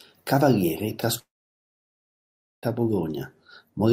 Cavalieri trascorse a Bologna,